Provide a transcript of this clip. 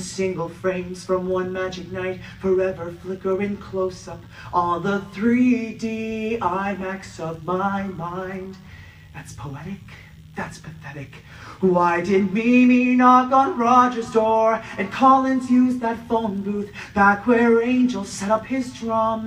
single frames from one magic night forever flicker in close up on the 3D IMAX of my mind. That's poetic. That's pathetic. Why did Mimi knock on Roger's door and Collins use that phone booth back where Angel set up his drums?